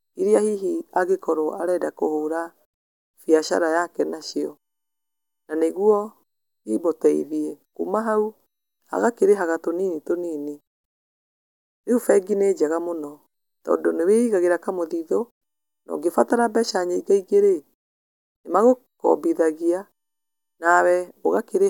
iria hihi angĩkorwo arenda kũhũra biacara yake nacio, na nĩguo imũteithie, kuuma hau, agakĩrĩhaga tũnini tũnini, rĩu bengi nĩ njega mũno, tondũ nĩ wĩigagĩra kamũthitho, no ngĩbatara mbeca nyingaingĩ rĩ, nĩ magũkombithagia nawe ũgakĩrĩha